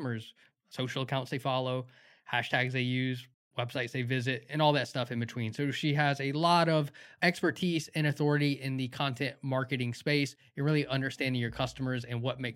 customers, social accounts they follow, hashtags they use, websites they visit, and all that stuff in between. So she has a lot of expertise and authority in the content marketing space and really understanding your customers and what makes